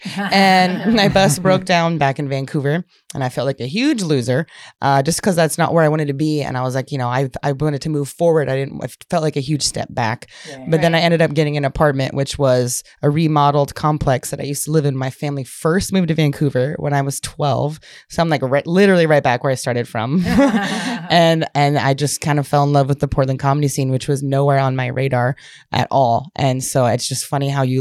And my bus broke down back in Vancouver. And I felt like a huge loser uh, just because that's not where I wanted to be. And I was like, you know, I, I wanted to move forward. I didn't, I felt like a huge step back. Yeah. But right. then I ended up getting an apartment, which was a remodeled complex that I used to live in. My family first moved to Vancouver when I was 12. So I'm like right, literally right back where I started from. and and I just kind of fell in love with the Portland comedy scene, which was nowhere on my radar at all. And so it's just funny how you